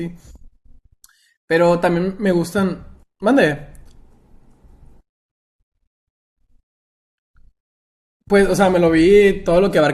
Pero también me gustan. Mande. Pues, o sea, me lo vi todo lo que abarca